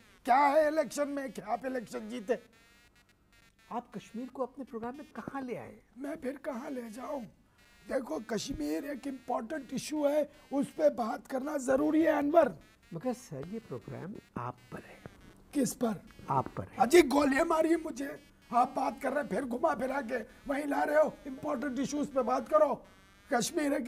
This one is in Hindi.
क्या है इलेक्शन में क्या आप इलेक्शन जीते आप कश्मीर को अपने प्रोग्राम में कहाँ ले आए मैं फिर कहाँ ले जाऊँ देखो कश्मीर एक इम्पोर्टेंट इशू है उस पर बात करना ज़रूरी है अनवर मगर सर ये प्रोग्राम आप पर है किस पर आप पर है अजी गोलियां मारिए मुझे आप बात कर रहे हैं फिर घुमा फिरा के वहीं ला रहे हो इम्पोर्टेंट इशूज़ पे बात करो कश्मीर एक